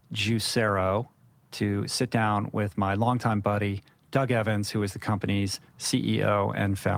Juicero to sit down with my longtime buddy, Doug Evans, who is the company's CEO and